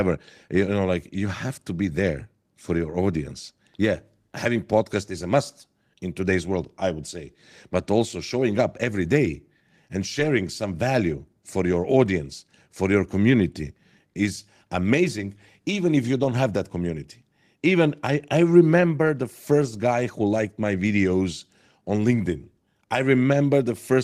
you know, like you have to be there for your audience. Yeah, having podcast is a must in today's world, I would say, but also showing up every day and sharing some value for your audience, for your community is amazing, even if you don't have that community. Even I, I remember the first guy who liked my videos on LinkedIn I remember the first